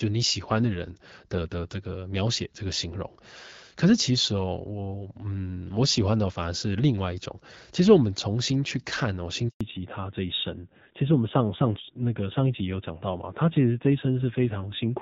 就你喜欢的人的的这个描写，这个形容。可是其实哦，我嗯，我喜欢的反而是另外一种。其实我们重新去看哦，辛疾他这一生，其实我们上上那个上一集也有讲到嘛，他其实这一生是非常辛